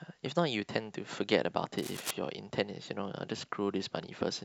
is not you tend to forget about it if you intent is you know just screw this money first